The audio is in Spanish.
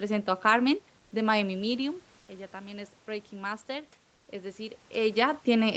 presento a Carmen de Miami Medium. Ella también es Reiki Master, es decir, ella tiene